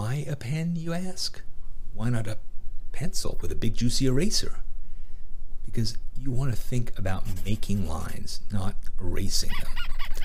why a pen, you ask? Why not a pencil with a big juicy eraser? Because you want to think about making lines, not erasing them.